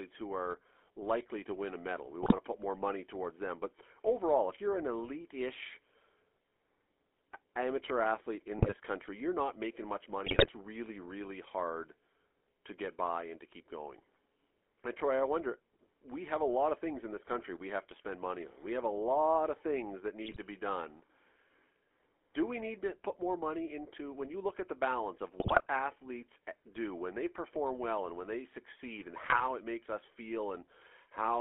who are likely to win a medal. We want to put more money towards them. But overall, if you're an elite-ish amateur athlete in this country, you're not making much money, and it's really, really hard to get by and to keep going. And Troy, I wonder we have a lot of things in this country we have to spend money on. We have a lot of things that need to be done. Do we need to put more money into when you look at the balance of what athletes do when they perform well and when they succeed and how it makes us feel and how